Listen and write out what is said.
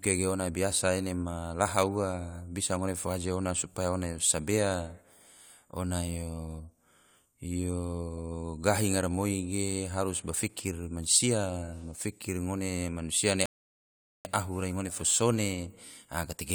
ge ona yo biasa ma laha ua, bisa ngone fo waje ona supaya ona fo sabea, ona yo gahi garamoi ge harus bafikir mansia, fikir ngone mansia ne ahu ngone fo sone. a gatege